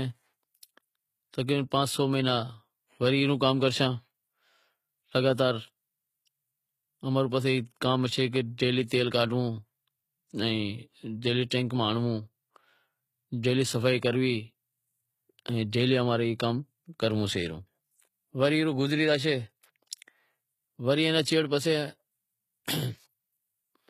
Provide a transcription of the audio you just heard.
تقریبن پانس مہینا تیل کانڈھووں ان ٹینک ماں ہنڑوں، ڈیلی صفائی کروی، تو ڈیلی ای کام کرنڑوں شے، وری ایئے ناں شیڑ پسے